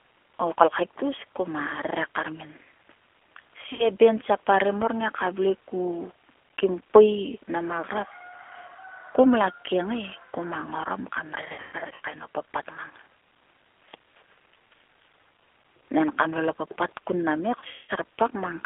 O kolkhek tgus kuma rere kar min. Si ben tsia paren mor ngai ka vle ku kim kpui nama grap. kum la kiengai e, kuma ngorom kam rere kar kaen o papat ngam nang e kam lol o papat kun mnam he ksir serpark mang